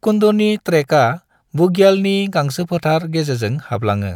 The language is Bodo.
रूपकुंडनि ट्रेकआ बुग्यालनि गांसोफोथार गेजेरजों हाबलाङो।